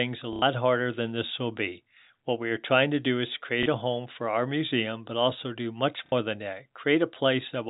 things a lot harder than this will be. What we are trying to do is create a home for our museum, but also do much more than that. Create a place that